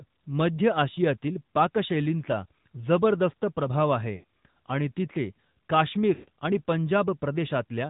मध्य आशियातील पाकशैलींचा जबरदस्त प्रभाव आहे आणि तिचे काश्मीर आणि पंजाब प्रदेशातल्या